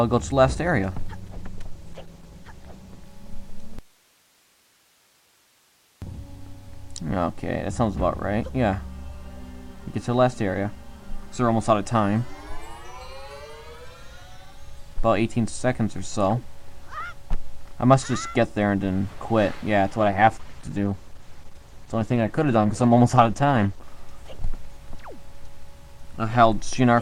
go to the last area. Okay, that sounds about right. Yeah. We get to the last area. So we're almost out of time. About 18 seconds or so. I must just get there and then quit. Yeah, that's what I have to do. It's the only thing I could have done because I'm almost out of time. I held GNR